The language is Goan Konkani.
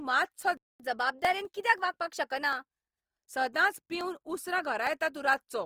मातसो जबाबदारेन कित्याक वागपाक शकना? सदांच पिवन उसरां घरा येता तूं रातचो.